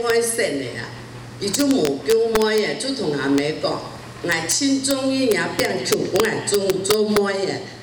个省的啊，伊就无叫买嘅，就同阿妹讲，挨亲中医也变求，本来做做买嘅，